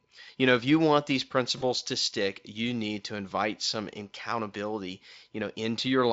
You know, if you want these principles to stick, you need to invite some accountability, you know, into your